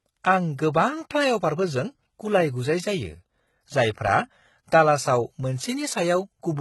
आं गोबां फ्लाइअ'भारफोरजों गुलाय-गुजाय जायो, जायफ्रा डालासआव मोनसेनि सायाव